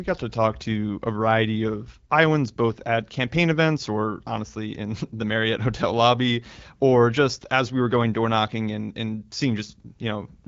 got to talk to a variety of Iowans, both at campaign events or honestly in the Marriott Hotel lobby, or just as we were going door knocking and, and seeing just, you know,